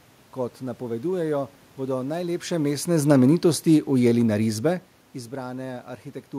Kot napovedujejo, bodo najlepše mestne znamenitosti ujeli na risbe, izbrane arhitekturne